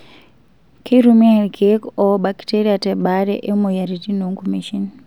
Keitumiyia ilkeek oor bakiteria tebaare oomoyiaritn oonkumeishin.